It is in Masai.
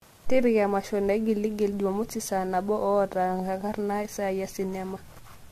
tipika emasho naigil igil jumamosi saa nabo loota enkarna esaa e sinema